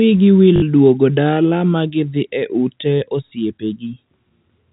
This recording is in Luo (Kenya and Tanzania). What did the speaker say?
wiigi wil duogo dala ma gidhii e ute osiepegi.